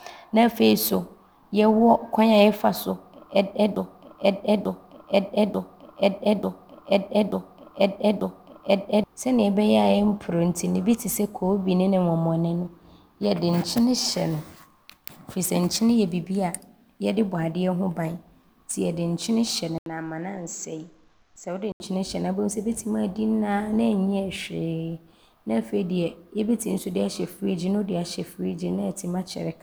ne afei so yɛwɔ kwan a yɛfa so ɔma sɛdeɛ ɔbɛyɛ a ɔmporɔ nti no bi te sɛ koobi ne ne mɔmɔne no, yɛde nkyene hyɛ no firi sɛ nkyene yɛ bibi a yɛde bɔ adeɛ ho ban nti yɛde nkyene hyɛ no na amma ne ansɛe. Sɛ wode hyɛ no a, wobɛhu sɛ ɔbɛtim aadi nna a ne ɔnyɛɛ hwee ne afei deɛ yɛbɛtim so de ahyɛ friigyi mu ne wode ahyɛ friigyi mu ne aatim akyɛre